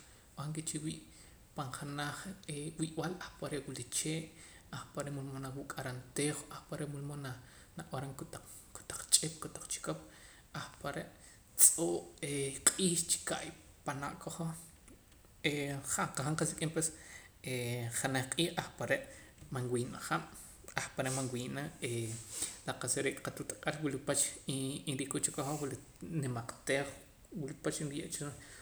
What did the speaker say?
wajaam ke chiwii' pan janaj e wi'b'al ahpare' wila chee' ahpare' wul mood nawuk'aram teew ahpare' wulmood na nab'aram kotaq ch'ip kotaq chikop ahpare' tz'oo' q'iij chika'ya panaa qahoj e jaa qajaam qasik'im pues ee janaj q'iij ahpare' man wii'ne hab' ahpare' man wii'ne la qa'sa re' qatuut ak'al wila pach inri rik'ut cha qahoj wila nimaq teew wila pach riye'cha